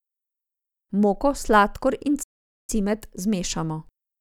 Moko, sladkor in cimet zmešamo.